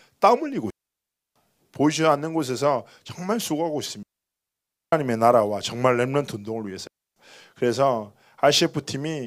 땀 흘리고 보이지 않는 곳에서 정말 수고하고 있습니다. 하나님의 나라와 정말 렘런트 운동을 위해서요. 그래서 ICF 팀이